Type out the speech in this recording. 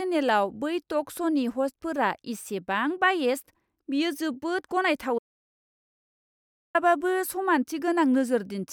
चेनेलाव बै टक श'नि ह'स्टफोरा इसेबां बायेस्ड, बेयो जोबोद गनायथावै। माब्लाबाबो समान्थि गोनां नोजोर